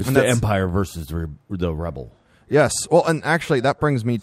It's and the Empire versus the, re- the Rebel. Yes. Well, and actually, that brings me